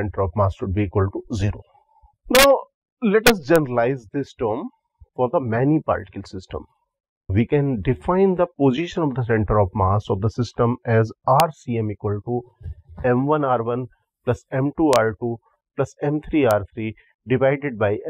center of mass should be equal to 0. Now, let us generalize this term for the many particle system. We can define the position of the center of mass of the system as RCM equal to M1 R1 plus M2 R2 plus M3 R3 divided by